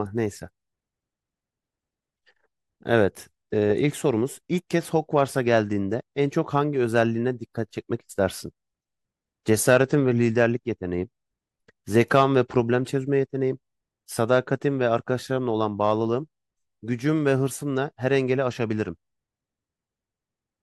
neyse. Evet. Eee ilk sorumuz. İlk kez Hogwarts'a geldiğinde en çok hangi özelliğine dikkat çekmek istersin? Cesaretin ve liderlik yeteneğim, zekam ve problem çözme yeteneğim, sadakatim ve arkadaşlarımla olan bağlılığım, gücüm ve hırsımla her engeli aşabilirim.